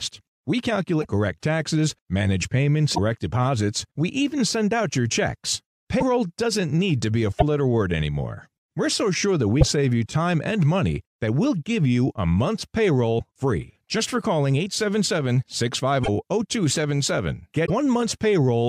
We calculate correct taxes, manage payments direct deposits, we even send out your checks. Payroll doesn't need to be a four letter word anymore. We're so sure that we save you time and money that we'll give you a month's payroll free. Just for calling 877 650 0277. Get one month's payroll